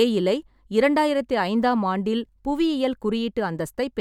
தேயிலை இரண்டாயிரத்தி ஐந்தாம் ஆண்டில் புவியியல் குறியீட்டு அந்தஸ்தைப்